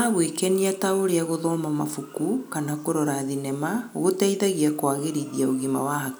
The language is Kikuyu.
gwĩkenia ta ũrĩa gũthoma mabuku kana kũrora thinema gũteithagia kũagĩrithia ũgima wa